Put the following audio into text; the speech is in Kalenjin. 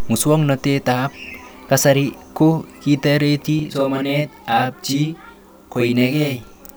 Muswognatet ab kasari ko kitareti somanet ab chii koinegei